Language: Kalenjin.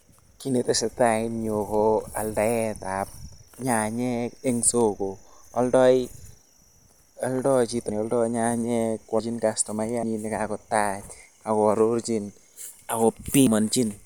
kit netesetai eng yu ko aldaetab nyanyek eng solo, aldae chito nealda nyanyek kwaldachin kastomayanyin nekakotach akoarorchin akobimanchin.